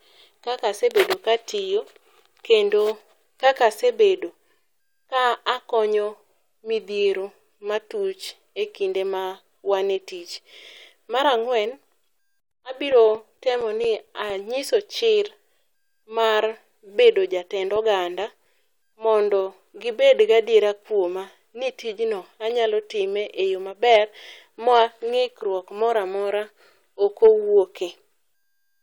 kaka asebedo ka atiyo kendo kaka asebedo ka a akonyo midhiero ma tuch e kinde ma wan e tich. Mar ang'wen, abiro neno ni ang'iso chir mar bedo jatend oganda mondo gi bed ga adiera kuoma ni tijno na anyalo time e yo ma ber ma ng'ikruok moro amora ok owuoke.